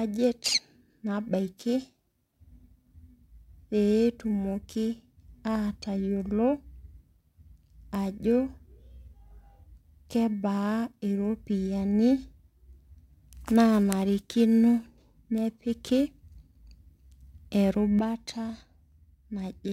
budget nabaki pee etumoki atayiolo ajo kebaa iropiani naanarikino nepika erubata naje